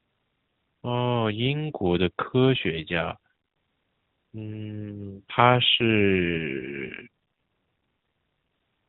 哦，英国的科学家。嗯，他是